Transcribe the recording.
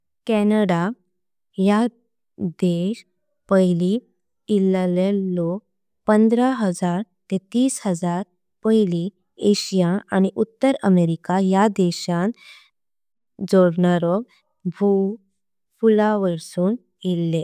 कॅनडा या देश पहली इलले लोक पंधरा हजार ते। तीस हजार पहली एशिया आणि उत्तर अमेरिका। या देशां जोडणारो भूपुलावैरसून इल्ले